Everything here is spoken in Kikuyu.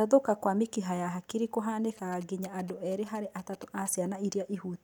Gũtathũka kwa mĩkiha ya hakiri kũhanĩkaga nginya andũ erĩ harĩ atatũ a ciana irĩa